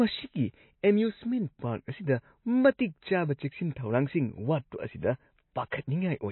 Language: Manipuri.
ꯃꯁꯤꯒꯤ ꯑꯦꯃ꯭ꯌꯨꯖꯃꯦꯟꯠ ꯄꯥꯔꯛ ꯑꯁꯤꯗ ꯃꯇꯤꯛ ꯆꯥꯕ ꯆꯦꯛꯁꯤꯟ- ꯊꯧꯔꯥꯡꯁꯤꯡ ꯋꯥꯠꯄ ꯑꯁꯤꯗ ꯄꯥꯈꯠꯅꯤꯡꯉꯥꯏ ꯑꯣꯏ